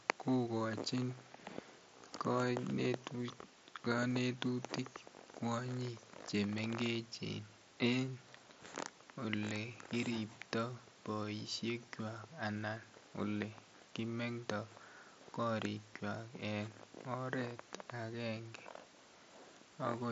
kogochin kanetutik kwonyik Che mengechen en Ole kiriptoi boisiek kwak anan Ole kimengkto korikwak en oret agenge agoi